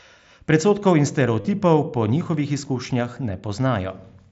Predsodkov in stereotipov po njihovih izkušnjah ne poznajo.